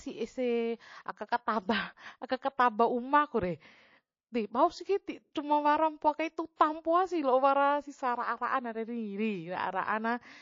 sih ese aka kataba aka kataba uma ku re de bausih ke cou wara mpoa kai tutam mpoa sih lao wara sisa ra'a ra'a na reni ra'ana